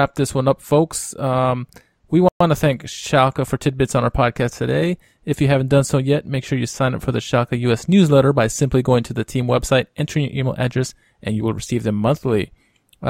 wrap this one up, folks. Um, we want to thank Schalke for tidbits on our podcast today. If you haven't done so yet, make sure you sign up for the Schalke US newsletter by simply going to the team website, entering your email address, and you will receive them monthly.